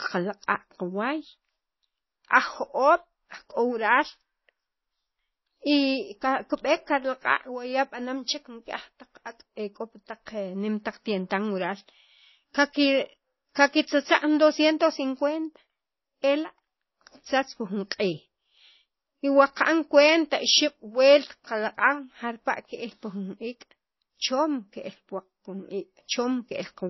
qalaq'a' qawaay aj jo'oob' aj k'o wural y ka kib'eek karlaq'a' o ya b'anam chek laj ak' e k'o pi taq nin taq tientan wural qaqe qakitzatza jun dosciendos cincuenta ela' qatzatza pi jun q'iij y wa qa'n cuenta ixeb' wult qaqlaq'an jarpala' ke'l pi jun iik' choom ke'el puwaq pi jun iik' choom ke'el